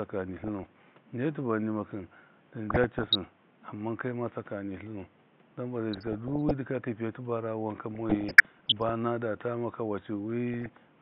niatsani tlɨn naitɨ van nima kɨn tlɨnja cassɨ amman kai ma tsakani tlɨnu hamba zai jika du wi dikɔya kɨ piyatɨ ba- ra wanka mɔyu ba nadata maka waka wacɨ wi-